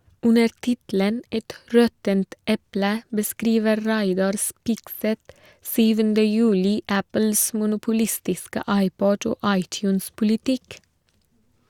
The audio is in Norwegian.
Under tittelen «Et råttent eple» beskriver Reidar Spigseth 7. juli Apples monopolistiske iPod- og iTunes- politikk.